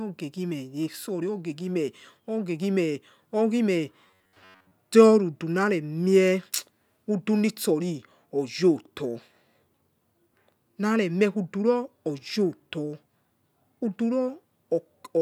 hoghe giemie resori uduli son oyo to mare mie udu sosi oyo' oto udu ai